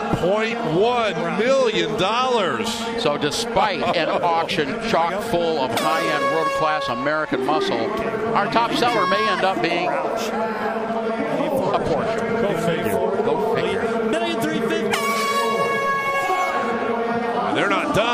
$1.1 million. So despite an auction chock full of high-end world-class American muscle, our top seller may end up being a Porsche.